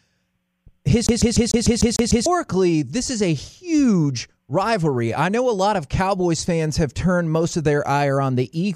historically, this is a huge rivalry. I know a lot of Cowboys fans have turned most of their ire on the